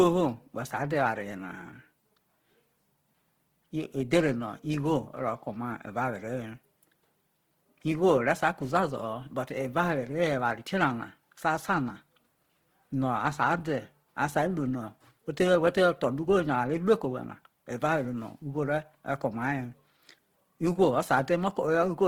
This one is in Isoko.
ho whe sai de ewaro ye na ha ye edhere no igho osia ro ko oma evawere ye igho osai ke uzuazo ho but evawere ho eware itionana sosa no a sai de no who te tolo ugho no eware gbe ku ko owhe na yo evawere no ugho ore ko owhe ye ugho